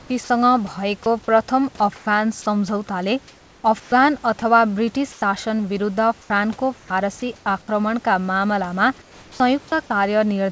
शक्तिसँग भएको प्रथम अफगान सम्झौताले अफगान अथवा ब्रिटिस शासनविरुद्ध फ्रान्को फारसी आक्रमणका मामलामा संयुक्त कार्य